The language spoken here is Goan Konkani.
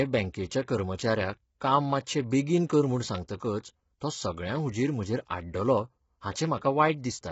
बँकेच्या कर्मचाऱ्याक काम मात्शें बेगीन कर म्हूण सांगतकच तो सगळ्यां हुजीर म्हजेर आड्डलो हाचें म्हाका वायट दिसता.